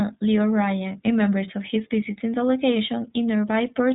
Leo Ryan and members of his visiting delegation in nearby Port